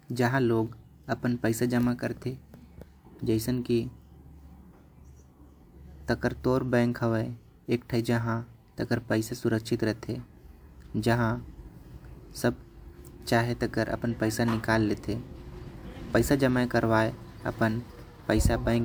जहां लोग प्यास जमा करते। जैसन की ताकतों बैंक हैवे जहां पैसा सुरक्षित रहते। जहां सब चाहे तो अपना पैसा निकाल सकते पैसा जमा करवाई। बर पैसा बैंक